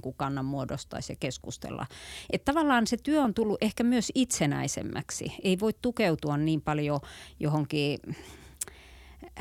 kuin kannan muodostaisi ja keskustella. Että tavallaan se työ on tullut ehkä myös itsenäisemmäksi. Ei voi tukeutua niin paljon johonkin